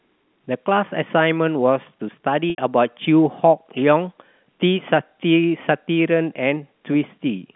the class assignment was to study about Chew Hock Leong T and Twisstii